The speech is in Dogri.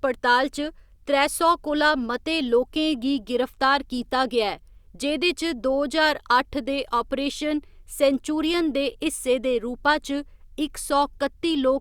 पड़ताल च त्रै सौ कोला मते लोकें गी गिरफ्तार कीता गेआ ऐ, जेह्‌‌‌दे च दो ज्हार अट्ठ दे आपरेशन सेंचुरियन दे हिस्से दे रूपा च इक सौ कत्ती लोक